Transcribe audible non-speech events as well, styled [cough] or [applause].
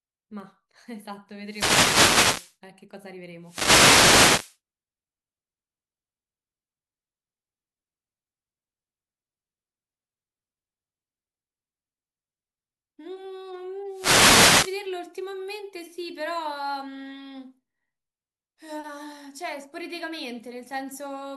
Ma [laughs] esatto, vedremo a che, a che cosa arriveremo. Mm, mi piace vederlo ultimamente, sì, però mm, ah, cioè sporadicamente, nel senso